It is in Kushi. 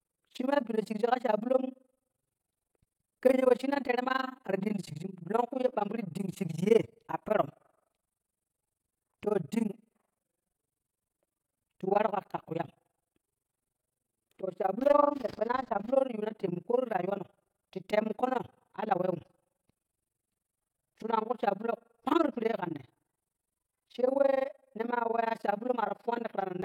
shima bino cikji ko shabulom, kenye weshinam tere ma ara diyoni ti cikjim, longku ye gbambiri ding cikji ye a perom, to ding ti waru kaa kweyam, to shabulo ne pena, shabulo ti yuno tamuko ti rayuwano, ti temukono a la wewum, shuran kuh shabulo kpang ti pere kanne te we mana weya shabulo mara fuwani ti kerana